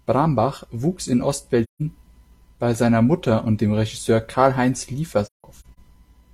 Brambach wuchs in Ost-Berlin bei seiner Mutter und dem Regisseur Karlheinz Liefers auf.